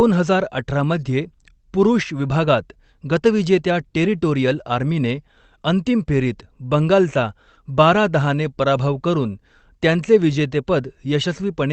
दोन हजार अठरा मध्ये, पुरुष विभागात, गतविजेत्या टेरिटोरियल आर्मीने अंतिम फेरीत बंगालचा बारा दहाने पराभव करून त्यांचे विजेतेपद यशस्वीपणे